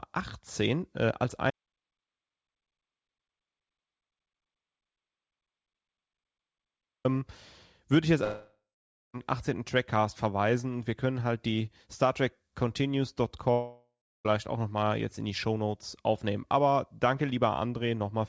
18 äh, als einzelnen Ähm, würde ich jetzt den 18. Trackcast verweisen. Wir können halt die Star Trek continues.com vielleicht auch nochmal jetzt in die Show Notes aufnehmen. Aber danke, lieber André, nochmal